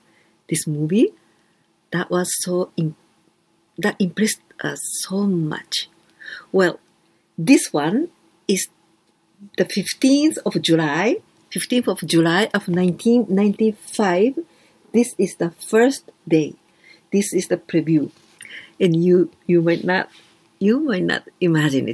this movie, that was so im that impressed us so much. Well, this one is the 15th of July, 15th of July of 1995 this is the first day. This is the preview. And you you might not you might not imagine it